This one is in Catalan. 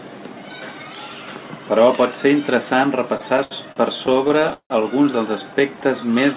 Però pot ser interessant repassar per sobre alguns dels aspectes més